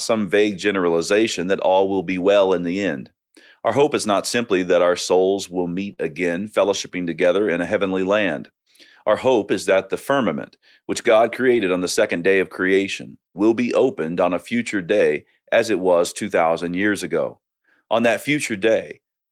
some vague generalization that all will be well in the end. Our hope is not simply that our souls will meet again, fellowshipping together in a heavenly land. Our hope is that the firmament, which God created on the second day of creation, will be opened on a future day as it was 2,000 years ago. On that future day,